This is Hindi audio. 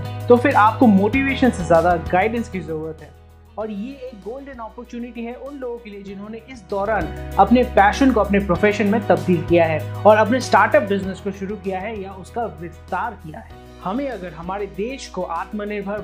है तो फिर आपको मोटिवेशन से ज़्यादा गाइडेंस की ज़रूरत है और ये एक गोल्डन अपॉर्चुनिटी है उन लोगों के लिए जिन्होंने इस दौरान अपने पैशन को अपने प्रोफेशन में तब्दील किया है और अपने स्टार्टअप बिजनेस को शुरू किया है या उसका विस्तार किया है हमें अगर हमारे देश को आत्मनिर्भर